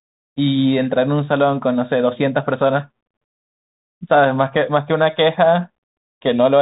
y entrar en un salón con, no sé, 200 personas, ¿sabes? Más que, más que una queja, que no lo